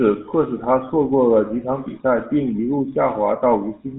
此迫使他错过了几场比赛，并一路下滑到无薪